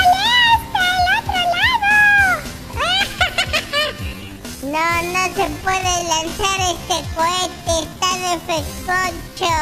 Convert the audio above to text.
No, no se puede lanzar este cohete, está defectocho.